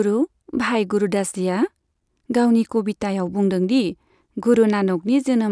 भाई गुरदास जीआ गावनि 'कविता'याव बुंदों दि गुरु नानकनि जोनोमा